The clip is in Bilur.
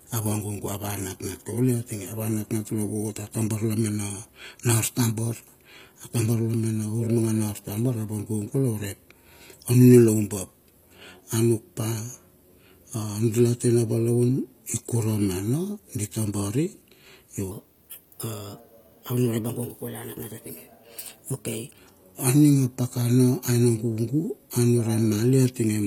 Ava gugu ava anatnat kaule a tinge. Ava natnat la gugu a tabar la mena na artabar, a atabar la mena urmaga na artabar ava gugu la urep. A nila oumbap. anuk pa a anudala tena valaun ikura mana ditabari yo a a anunure vagugu kaule ava natnat tinge. Okai aning a pakana aina gugu anunure mali atinge